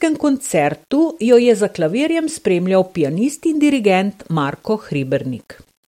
koncertu jo je za klavirjem spremljal pianist in dirigent Marko Hribernik.